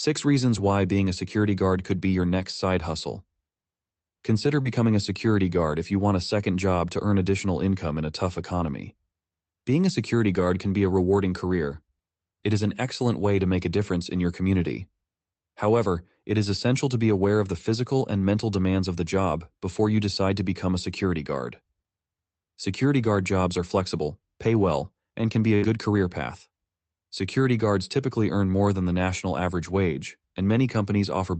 Six reasons why being a security guard could be your next side hustle. Consider becoming a security guard if you want a second job to earn additional income in a tough economy. Being a security guard can be a rewarding career. It is an excellent way to make a difference in your community. However, it is essential to be aware of the physical and mental demands of the job before you decide to become a security guard. Security guard jobs are flexible, pay well, and can be a good career path. Security guards typically earn more than the national average wage, and many companies offer